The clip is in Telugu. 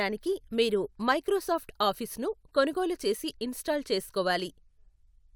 మీరు మైక్రోసాఫ్ట్ ఆఫీస్ను కొనుగోలు చేసి ఇంస్టాల్ చేసుకోవాలి.